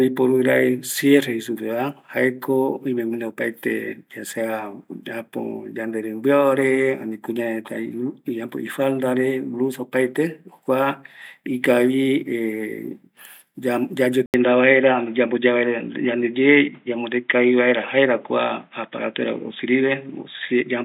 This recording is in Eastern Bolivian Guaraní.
tembiporurai, sierre jei supeva, jaeko oime guinoi opaete, yanderɨmbiao, ani kuñareta ifaldare, blusa, opaete kua ikavi yayokenda vaera, yamboya vaera yandeyee, jaera kua osirive,